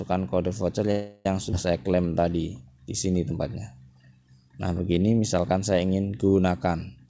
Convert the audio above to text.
masukkan kode voucher yang sudah saya klaim tadi di sini tempatnya nah begini misalkan saya ingin gunakan